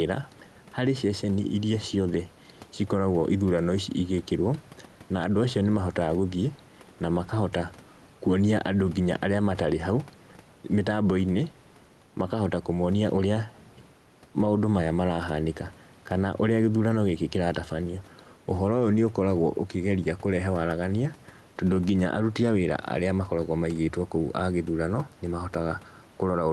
wira harĩ ceceni iria ciothe cikoragwo ithurano ici igĩkĩrwo, na andũ acio nĩ mahotaga gũthiĩ, na makahota kũonia andũ nginya arĩa matarĩ hau mĩtambo-inĩ. Makahota kũmonia ũrĩa maũndũ maya marahanĩka, kana ũrĩa gĩthurano gĩkĩ kĩratabanio. Ũhoro ũyũ nĩũkoragwo ũkĩgeria kũrehe waragania tondũ nginya aruti a wĩra arĩa makoragwo maigĩtwo kũndũ kũu a gĩthurano nĩ mahotaga kũrora